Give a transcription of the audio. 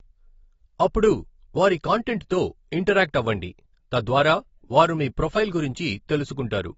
అప్పుడు వారి కాంటెంట్ తో ఇంటరాక్ట్ అవ్వండి, తద్వారా వారు మీ ప్రొఫైల్ గురించి తెలుసుకుంటారు.